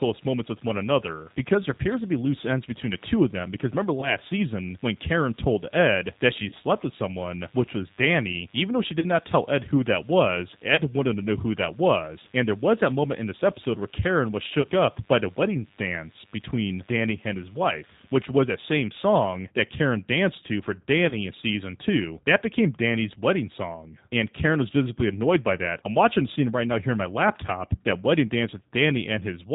close moments moments with one another because there appears to be loose ends between the two of them. Because remember last season when Karen told Ed that she slept with someone, which was Danny, even though she did not tell Ed who that was, Ed wanted to know who that was. And there was that moment in this episode where Karen was shook up by the wedding dance between Danny and his wife, which was that same song that Karen danced to for Danny in season two. That became Danny's wedding song, and Karen was visibly annoyed by that. I'm watching the scene right now here on my laptop, that wedding dance with Danny and his